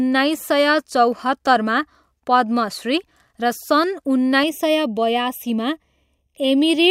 उन्नाइस सय चौहत्तरमा पद्मश्री र सन् उन्नाइस सय बयासीमा एमेरिटस्